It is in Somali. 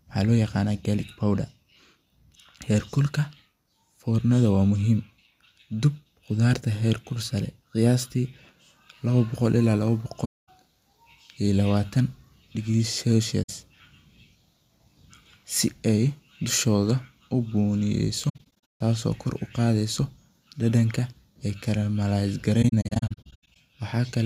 waxaa qiyasti lawa boqol ila lawa boqol iyo lawatan, tas oo kor u aqadheyso waxaa kalo